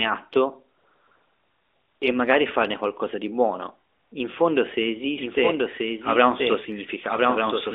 atto e magari farne qualcosa di buono. In fondo se esiste avrà un suo significato, avrà un suo